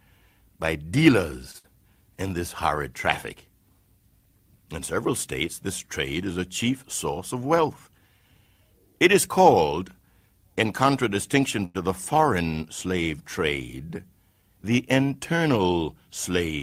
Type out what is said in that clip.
by dealers in this horrid traffic. In several states, this trade is a chief source of wealth. It is called, in contradistinction to the foreign slave trade, the internal slave